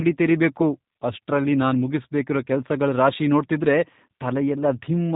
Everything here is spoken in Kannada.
ಅಂಗ್ಡಿ ತೆರಿಬೇಕು, ಅಷ್ಟ್ರಲ್ಲಿ ನಾನ್ ಮುಗಿಸ್ಬೇಕಿರೋ ಕೆಲ್ಸಗಳ್ ರಾಶಿ ನೋಡ್ತಿದ್ರೆ ತಲೆಯೆಲ್ಲ ಧಿಮ್